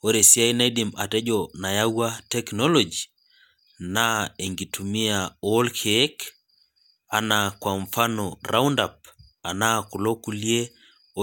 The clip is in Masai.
Ore siiae naidim atejo nayawua technology naa enkitumia orkiek anaa kwa mfano round up anaa kulo kulie